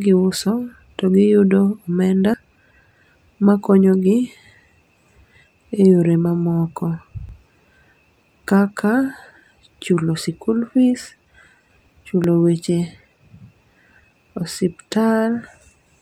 giuso, to giyudo omenda makonyogi e yore ma moko. Kaka chulu sikul fees, chulo weche osiptal,